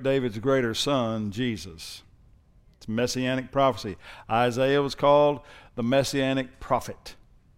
David's greater son, Jesus. It's messianic prophecy. Isaiah was called the messianic prophet.